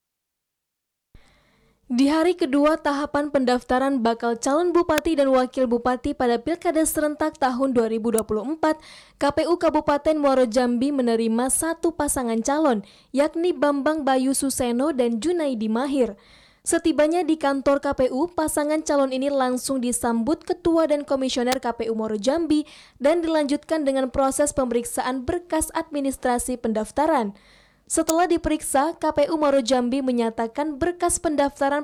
Di hari kedua tahapan pendaftaran bakal calon bupati dan wakil bupati pada Pilkada serentak tahun 2024, KPU Kabupaten Muaro Jambi menerima satu pasangan calon, yakni Bambang Bayu Suseno dan Junaidi Mahir. Setibanya di kantor KPU, pasangan calon ini langsung disambut Ketua dan Komisioner KPU Muaro Jambi dan dilanjutkan dengan proses pemeriksaan berkas administrasi pendaftaran. Setelah diperiksa, KPU Moro Jambi menyatakan berkas pendaftaran